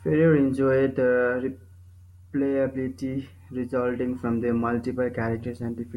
Frear enjoyed the replayability resulting from the multiple characters and